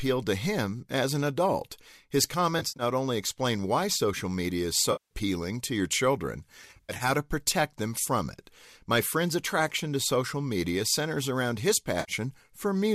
appealed to him as an adult his comments not only explain why social media is so appealing to your children, but how to protect them from it. My friend's attraction to social media centers around his passion for